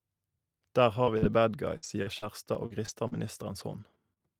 - Der har vi the bad guy, sier Kjærstad og rister ministerens hånd.